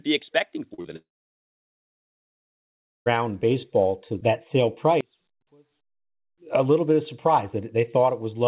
be expecting for the around baseball to that sale price was a little bit of surprise that they thought it was